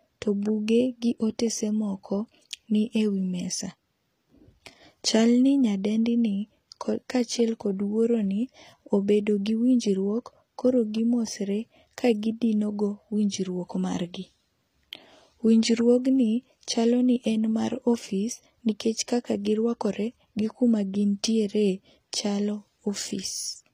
to buge gi otese moko ni e wii mesa. Chal ni nyadendi ni kachiel kod wuoroni obedo gi winjruok koro gi mosore ka gi dino go winjruok mar gi. Winjruogni chalo ni en mar ofis nikech kaka gi rwaker gi kuma gin tiere chalo ofis.